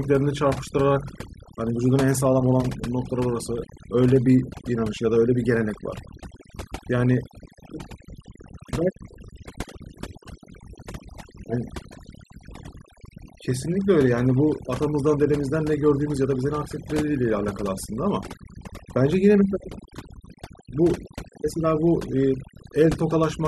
kemiklerini çarpıştırarak hani vücudun en sağlam olan noktalar orası. Öyle bir inanış ya da öyle bir gelenek var. Yani ben, ben kesinlikle öyle. Yani bu atamızdan, dedemizden ne gördüğümüz ya da bize ne aksettirileriyle alakalı aslında ama bence yine Bu mesela bu e, el tokalaşmak